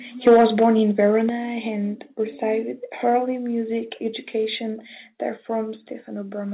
He was born in Verona and received early music education there from Stefano